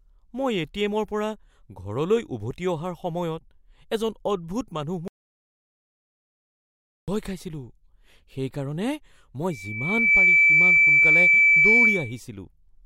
মই এ.টি.এম.ৰ পৰা ঘৰলৈ উভতি অহাৰ সময়ত এজন অদ্ভূত মানুহ ভয় খাইছিলোঁ, সেইকাৰণে মই যিমান পাৰি সিমান সোনকালে দৌৰি আহিছিলোঁ।